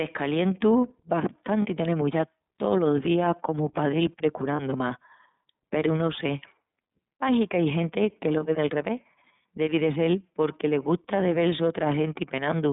descalientus bastantis tenemus ya tolos días comu pa dil precurandu más. Peru no sé, pahi qu'ai genti que lo ve del revés. Devi de sel porque les gusta de vel sotra genti penandu